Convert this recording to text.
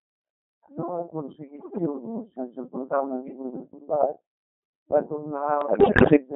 No aconseguint viure sense portar una vida de combat, va tornar a l'exèrcit